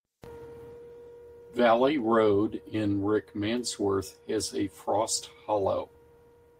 Valley Road in Rickmansworth has a frost hollow.